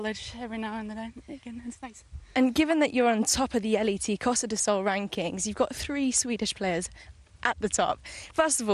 knowledge every now and then. Again, it's nice. And given that you're on top of the LET Costa del Sol rankings, you've got three Swedish players at the top. First of